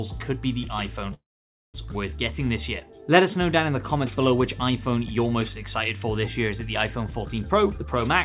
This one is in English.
could be the iPhones worth getting this year. Let us know down in the comments below which iPhone you're most excited for this year. Is it the iPhone 14 Pro, the Pro Max,